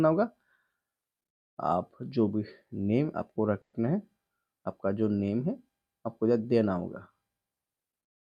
करना होगा आप जो भी नेम आपको रखना है आपका जो नेम है आपको इधर देना होगा